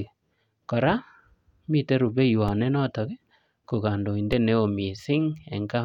kora miten rubeiwot ko noton ko kondoindet neo missing en